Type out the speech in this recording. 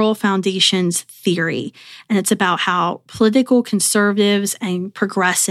foundations theory, and it's about how political conservatives and progressives